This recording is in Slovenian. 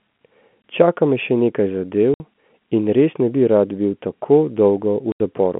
Čaka me še nekaj zadev in res ne bi rad bil tako dolgo zaporu.